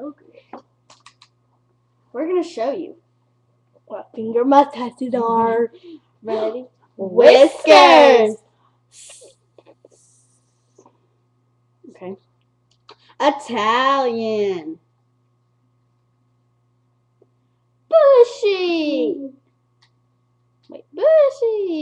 we're gonna show you what finger mustaches are. Ready? Whiskers. Okay. Italian. Bushy. Wait, bushy.